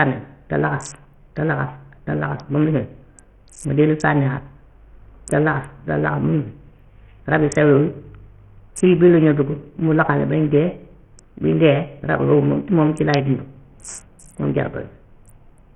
sànnee te laxas, te laxas, te laxas ba mu xéeg mu jëli sànniaat, te laxas, te laxas mu rab yu sew yooyu si biir lañuy dugg mu laxas leen ba ñu dee, bu ñu deeyee rab woowu moom moom ci lay dund moom jargoñ.